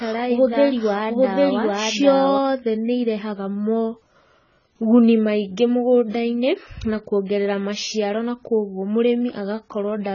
bataraitha, ũhũthĩri wa ndawa, ciothe nĩ irehaga moguni maingĩ mũgũnda-inĩ, na kuongerera maciaro na kogwo mũrĩmi agakorwo